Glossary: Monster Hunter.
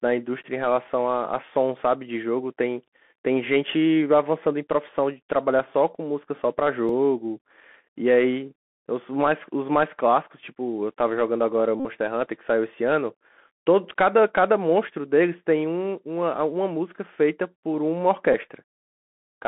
na indústria em relação a, a som, sabe? De jogo. Tem, tem gente avançando em profissão de trabalhar só com música, só pra jogo. E aí, os mais, os mais clássicos, tipo, eu tava jogando agora Monster Hunter, que saiu esse ano. Todo, cada, cada monstro deles tem um, uma, uma música feita por uma orquestra.